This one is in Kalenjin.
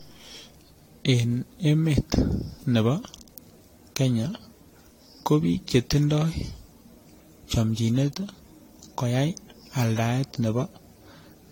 Eng' emet nepo Kenya ko piik chetindoy chamjinet koyai aldaet nepo